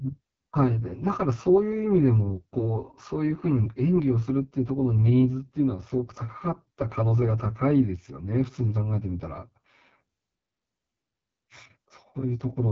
うんはい。でだからそういう意味でも、こう、そういうふうに演技をするっていうところのニーズっていうのはすごく高かった可能性が高いですよね。普通に考えてみたら。そういうとこ